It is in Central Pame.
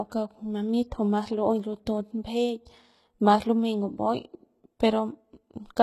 kauk mamit jui mas lu'uey lutut mbejeik mas lumey ngupuy pero